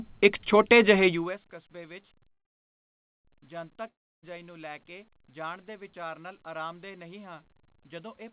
ਇੱਕ ਛੋਟੇ ਜਿਹੇ ਯੂ.ਐੱਸ. ਕਸਬੇ ਵਿੱਚ ਜਨਤਕ ਆਵਾਜਾਈ ਨੂੰ ਲੈ ਕੇ ਜਾਣ ਦੇ ਵਿਚਾਰ ਨਾਲ ਅਰਾਮਦੇਹ ਨਹੀਂ ਹਾਂ ਜਦੋਂ ਇਹ